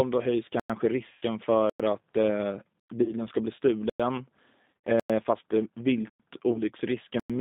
då höjs kanske risken för att eh, bilen ska bli stulen. Eh, fast eh, viltolycksrisken